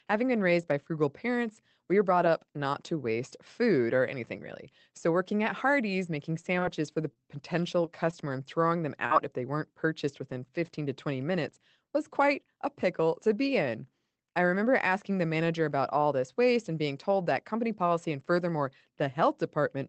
Having been raised by frugal parents, we were brought up not to waste food or anything really. So, working at Hardee's, making sandwiches for the potential customer and throwing them out if they weren't purchased within 15 to 20 minutes was quite a pickle to be in. I remember asking the manager about all this waste and being told that company policy and furthermore the health department